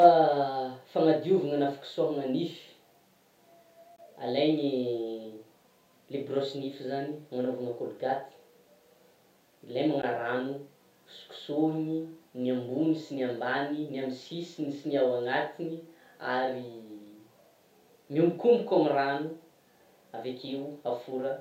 fanadiovana na hikisôhana nify, alainy, le brosse nify zany hananaovana colgate lemagna rano, hosokosôhiny ny ambony sy ny ambany, ny amin'ny sisiny sy ny ao anatiny ary mihomokomoko amin'ny rano, avekeo, afora